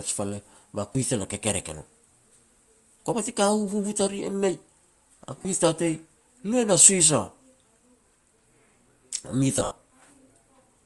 a ji pal ne heh, ba kui te na kekerek e no. Kova ti ka u bubu tariri, e mei, a kui e tatei lu e na suhis a mita